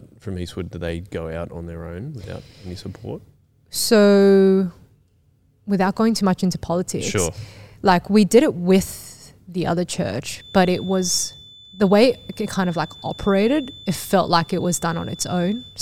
from Eastwood, did they go out on their own without any support? So, without going too much into politics, sure. like we did it with the other church, but it was the way it kind of like operated, it felt like it was done on its own.